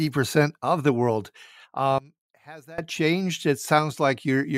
percent of the world." Um, has that changed? It sounds like you